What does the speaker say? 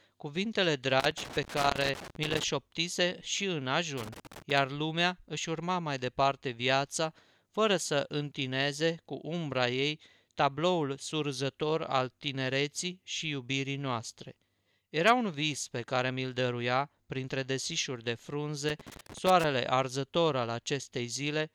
cuvintele dragi pe care mi le șoptise și în ajun, iar lumea își urma mai departe viața, fără să întineze cu umbra ei tabloul surzător al tinereții și iubirii noastre. Era un vis pe care mi-l dăruia, printre desișuri de frunze, soarele arzător al acestei zile,